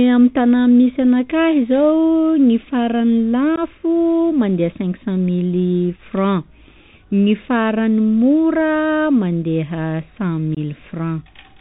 amin'ny tagnà misy anakaihy zao, gny faran'ny lafo, mandeha cinq cent mily francs, gny faran'ny mora mandeha cent mily francs.